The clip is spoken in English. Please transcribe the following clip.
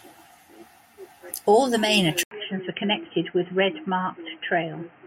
All the main attractions are connected with red-marked trail.